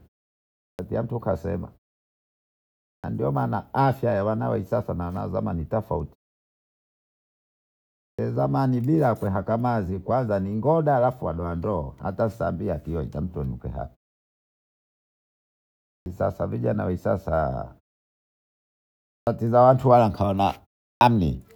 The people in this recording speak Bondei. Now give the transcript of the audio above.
twakia mtu kasema na ndiomana afya ya wanae waisasa na wanawazamani tofauti zamani bisambi hakamazi kwanza ni ngoda alafu adolando hata sambi hivi sasa vijana wa hivisasa tatiza watulanka Ami